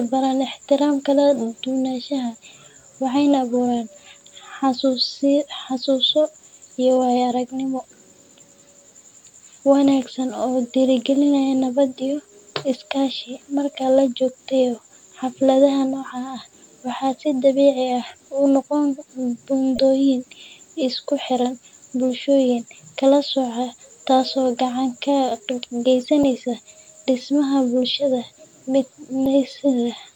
baraan ixtiraamka kala duwanaanshaha, waxayna abuuraan xasuuso iyo waayo-aragnimooyin wanaagsan oo dhiirrigeliya nabad iyo iskaashi. Marka la joogteeyo xafladaha noocan ah, waxay si dabiici ah u noqdaan buundooyin isku xira bulshooyin kala soocnaa, taasoo gacan ka geysanaysa dhismaha bulsho mideysan,